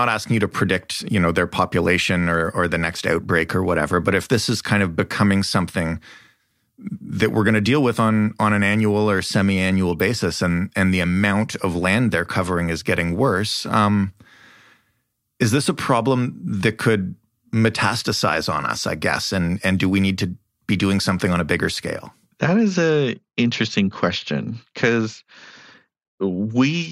not asking you to predict you know their population or, or the next outbreak or whatever but if this is kind of becoming something that we're going to deal with on on an annual or semi-annual basis and and the amount of land they're covering is getting worse um, is this a problem that could metastasize on us i guess and and do we need to be doing something on a bigger scale that is a interesting question because we